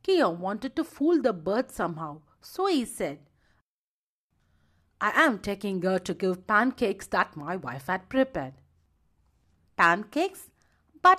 Kia wanted to fool the bird somehow, so he said, I am taking her to give pancakes that my wife had prepared. Pancakes? But